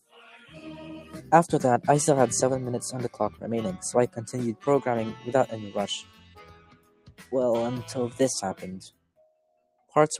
After that, I still had 7 minutes on the clock remaining, so I continued programming without any rush. Well, until this happened. Parts